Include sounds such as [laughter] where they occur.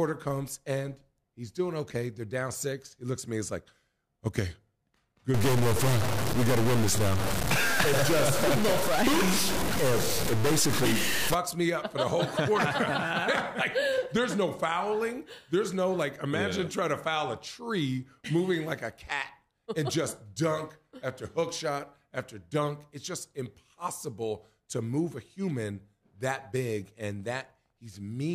quarter comes and he's doing okay. They're down six. He looks at me, he's like, okay, good game, Lil Fry. We gotta win this now. [laughs] And just [laughs] Lil Fry. Boom, and it basically fucks me up for the whole quarter. like, there's no fouling. There's no like imagine yeah. trying to foul a tree moving like a cat and just dunk after hook shot after dunk. It's just impossible to move a human that big and that he's mean.